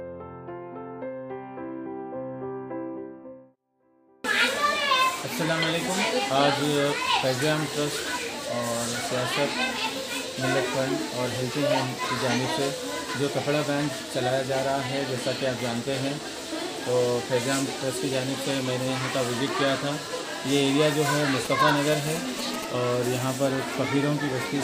असलकुम आज फैजान ट्रस्ट और सियासत मिलत फंड और हेल्थी हैंड की जानब से जो कपड़ा बैंक चलाया जा रहा है जैसा कि आप जानते हैं तो फैजाम ट्रस्ट की जानब से मैंने यहाँ का विज़िट किया था ये एरिया जो है मुस्तफ़ा नगर है और यहाँ पर फकीरों की बस्ती